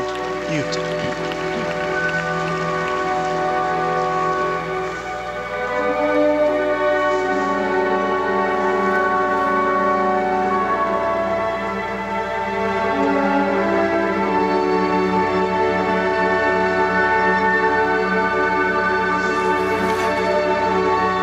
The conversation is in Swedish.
och njuter.